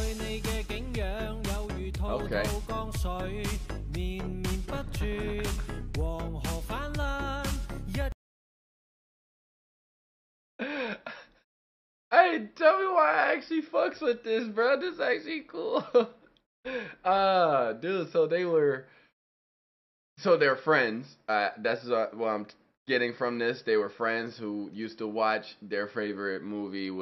对你嘅景仰有如滔滔江水，绵绵不绝。Hey, tell me why I actually fucks with this, bro. This is actually cool. uh, dude, so they were, so they're friends. Uh, that's what I'm getting from this. They were friends who used to watch their favorite movie,